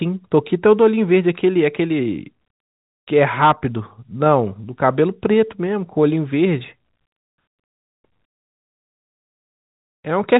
sim. Toquita é o do olhinho verde, aquele, aquele que é rápido. Não, do cabelo preto mesmo, com o olhinho verde. É um que é